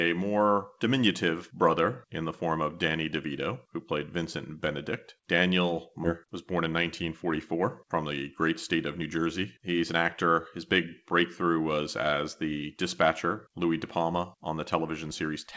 a more diminutive brother in the form of Danny DeVito, who played Vincent Benedict. Daniel Michael Jr. was born in 1944 from the great state of New Jersey. He's an actor. His big breakthrough was as the dispatcher, Louis De Palma, on the television series